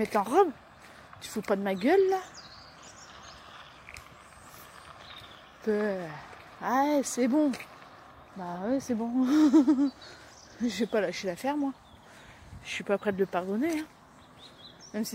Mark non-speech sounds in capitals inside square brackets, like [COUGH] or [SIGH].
mette en robe Tu fous pas de ma gueule là Ah, c'est bon. Bah ouais, c'est bon. [LAUGHS] Je vais pas lâcher l'affaire, moi. Je suis pas prêt de le pardonner. Hein. Même si